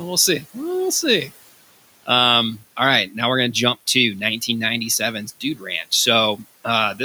we'll see. We'll see. Um, all right, now we're going to jump to 1997's Dude Ranch. So uh, this